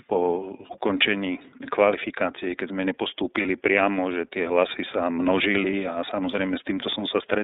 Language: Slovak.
po ukončení kvalifikácie, keď sme nepostúpili priamo že tie hlasy sa množili a samozrejme s týmto som sa